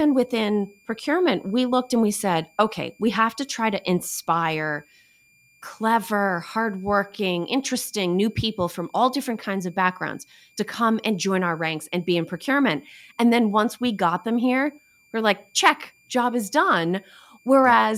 within procurement, we looked and we said, okay, we have to try to inspire – clever, hardworking, interesting new people from all different kinds of backgrounds to come and join our ranks and be in procurement. And then once we got them here, we're like, check, job is done. Whereas,